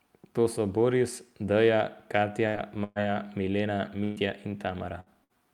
To so Boris, Deja, Katja, Maja, Milena, Mitja in Tamara.